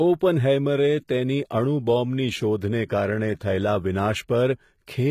ઓપનહેઇમરે તેની અણુ બોમ્બની શોધને કારણે થયેલા વિનાશ પર ખેદ